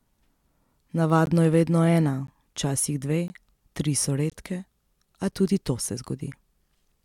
Navadno je vedno ena, včasih dve, tri so redke, a tudi to se zgodi.